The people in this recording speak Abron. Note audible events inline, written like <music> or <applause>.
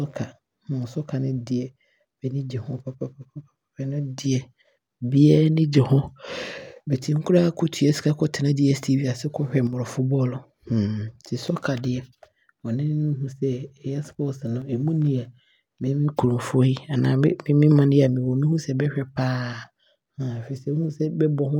Soccer. <hesitation> Soccer no deɛ bɛani gye ho papaapa, ɔno deɛ biaa ani gye ho. Bɛtumi koraa kɔtua sika kɔtena DSTV ase kɔhwɛ mmorɔfo bɔɔlo <hesitation> nti Soccer deɛ ɔno ne nhu sɛ ɛyɛ Sports he mu deɛ nkuromfoɔ he anaa me mane a mewɔ mu yi, nea me nim sɛ bɛhwɛ paa <hesitation> wohu sɛ bɛbɔ ho